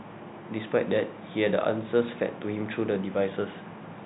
despite that he had the answers fed to him through the devices